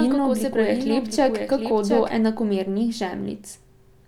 kako se pravilno oblikuje hlebček, kako do enakomernih žemljic?